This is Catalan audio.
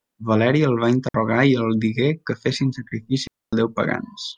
Valeri els va interrogar i els digué que fessin sacrificis als déus pagans.